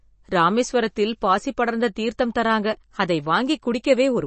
ராமேஸ்வரத்தில் பாசிப் படர்ந்த தீர்த்தம் தராங்க அதை வாங்கி குடிக்கவே ஒரு